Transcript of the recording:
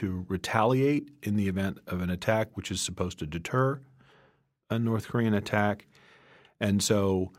to retaliate in the event of an attack, which is supposed to deter a North Korean attack? And so